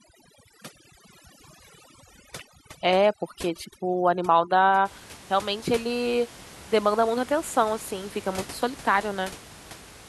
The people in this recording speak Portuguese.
É, porque, tipo, o animal dá. Realmente ele demanda muita atenção, assim, fica muito solitário, né?